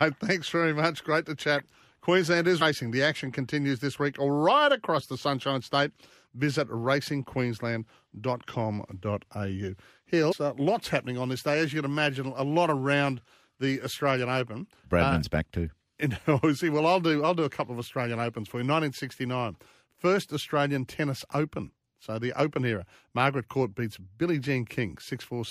mate. Thanks very much. Great to chat. Queensland is racing. The action continues this week right across the Sunshine State. Visit racingqueensland.com.au. Heels, uh, lots happening on this day. As you can imagine, a lot around the Australian Open. Bradman's uh, back too. In, well, I'll do, I'll do a couple of Australian Opens for you. 1969, first Australian tennis open. So the Open era, Margaret Court beats Billie Jean King six four